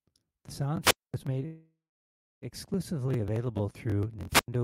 The soundtrack was made exclusively available through "Nintendo